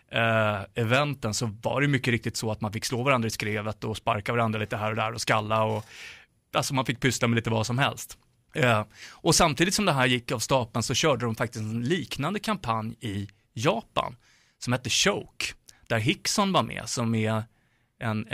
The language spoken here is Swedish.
eh, eventen så var det mycket riktigt så att man fick slå varandra i skrevet och sparka varandra lite här och där och skalla och alltså man fick pyssla med lite vad som helst. Eh, och samtidigt som det här gick av stapeln så körde de faktiskt en liknande kampanj i Japan som hette Choke, där Hickson var med som är en,